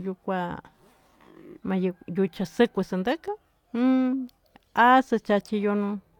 yukua s+ku+ s+nd+k+ j+ as+ chachiyo nu